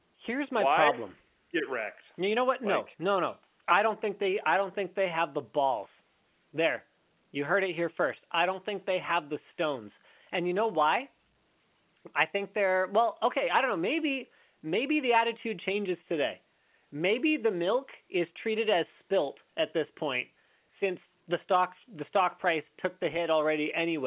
Here's my Why? problem get wrecked. You know what? Like, no, no, no. I don't think they. I don't think they have the balls. There, you heard it here first. I don't think they have the stones. And you know why? I think they're well. Okay, I don't know. Maybe maybe the attitude changes today. Maybe the milk is treated as spilt at this point, since the stock the stock price took the hit already anyway.